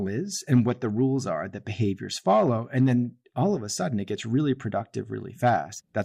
is and what the rules are that behaviors follow. And then all of a sudden, it gets really productive really fast. That's